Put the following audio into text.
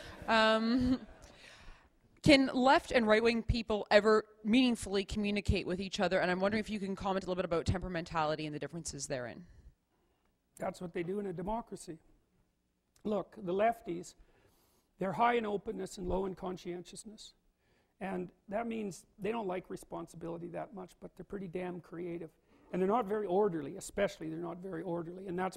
Um, can left and right wing people ever meaningfully communicate with each other? And I'm wondering if you can comment a little bit about temperamentality and the differences therein. That's what they do in a democracy. Look, the lefties, they're high in openness and low in conscientiousness. And that means they don't like responsibility that much, but they're pretty damn creative. And they're not very orderly, especially, they're not very orderly. And that's